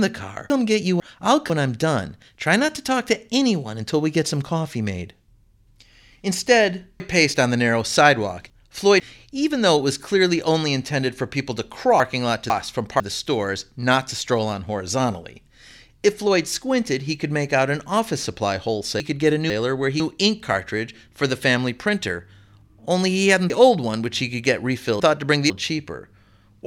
the car. I'll come get you when I'm done. Try not to talk to anyone until we get some coffee made. Instead, Floyd paced on the narrow sidewalk, even though it was clearly only intended for people to cross from parking lot to the stores, not to stroll on horizontally. If Floyd squinted, he could make out an office supply wholesaler where he could get a new ink cartridge for the family printer, only he hadn't thought to bring the old one, which he could get refilled cheaper.